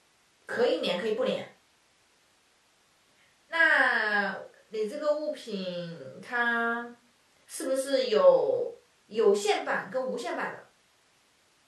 可以连，可以不连。那你这个物品它是不是有有线版跟无线版的？